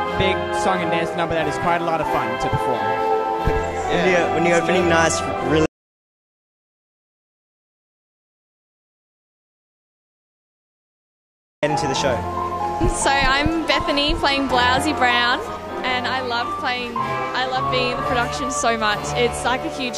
big song and dance number that is quite a lot of fun to perform. Yeah. When, you're, when you're opening nights really get into the show. So I'm Bethany playing Blousey Brown and I love playing, I love being in the production so much. It's like a huge